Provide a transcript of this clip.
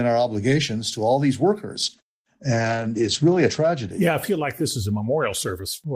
our obligations to all these workers. And it's really a tragedy. Yeah, I feel like this is a memorial service